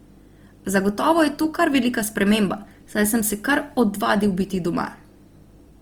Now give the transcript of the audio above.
Zagotovo je to kar velika sprememba, saj sem se kar odvadil biti doma.